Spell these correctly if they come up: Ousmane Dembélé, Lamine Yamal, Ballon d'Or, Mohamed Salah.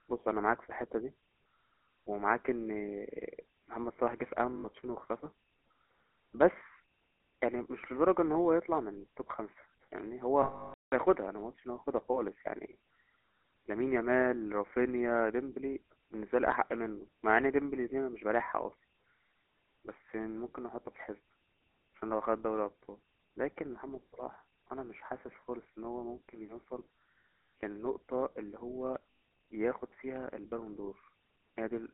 بص أنا معاك في الحتة دي ومعاك إن محمد صلاح جه في أهم ماتشين واختفى بس يعني مش لدرجة إن هو يطلع من توب خمسة يعني هو هياخدها أنا ما قلتش إن هو هياخدها خالص يعني لامين يامال رافينيا ديمبلي بالنسبة لي أحق منه مع إن ديمبلي دي أنا مش بريح حقه أصلا بس ممكن أحطه في الحزب عشان لو خد دوري أبطال لكن محمد صلاح أنا مش حاسس خالص إن هو ممكن يوصل للنقطة اللي هو ياخد فيها البالون دور هي دي